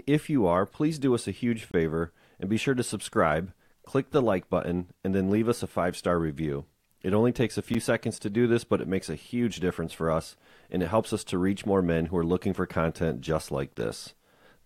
if you are, please do us a huge favor and be sure to subscribe, click the like button, and then leave us a five star review. It only takes a few seconds to do this, but it makes a huge difference for us and it helps us to reach more men who are looking for content just like this.